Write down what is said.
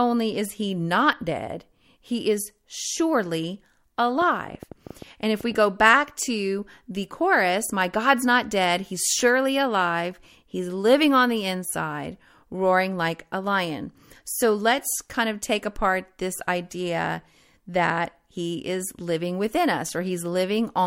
only is he not dead, he is surely alive. And if we go back to the chorus, my God's not dead, he's surely alive, he's living on the inside, roaring like a lion. So let's kind of take apart this idea that he is living within us or he's living